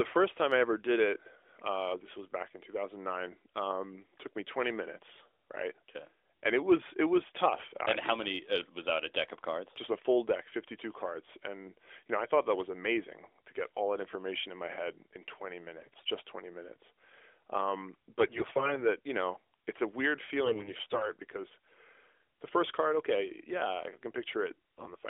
first time i ever did it uh, this was back in 2009 um, took me 20 minutes right okay and it was it was tough and I, how many uh, was that a deck of cards just a full deck 52 cards and you know i thought that was amazing to get all that information in my head in 20 minutes just 20 minutes um, but you'll find that you know it's a weird feeling when you start because the first card okay yeah i can picture it on the fire